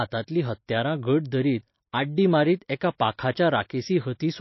हातांतलीं हत्यारां घट धरीत, आड्डी मारीत एका पाखाच्या राकेसी हती